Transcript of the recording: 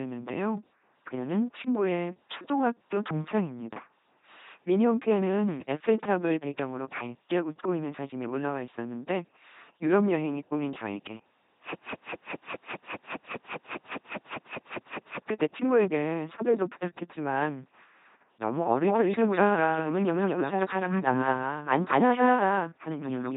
됐는데요. 그녀는 친구의 초등학교 동창입니다. 미니홈피에는 에펠탑을 배경으로 밝게 웃고 있는 사진이 올라와 있었는데 유럽 여행이 꿈인 저에게 사진 그때 친구에게 소개도 부탁했지만 너무 어릴 적 친구라 지금은 연락도 잘 안 한다, 안 친하다 하는 이유로